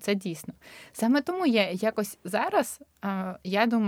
це дійсно. Саме тому я якось зараз я думаю,